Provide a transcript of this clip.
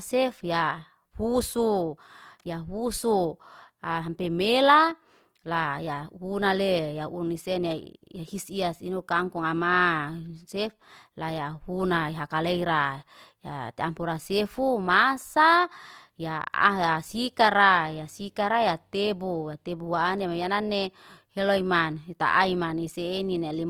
sef ya fusu. Ya fusuf a hampe me la ya funa le. Ya unsene his iya sino kangkung ama sef, laya funa hakaleira ya campura sifu masa ya sikara. Ya sikara ya tebu, ya tebu anin ya nane heloy man. Ita ai man, ita ai man isi eni ne